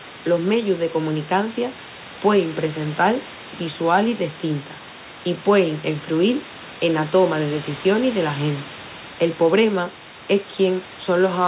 Los meyus de comunicancia puein presental visualis destintas i puein enfruil ena toma de decisionis dela genti. El pobrema es quién son los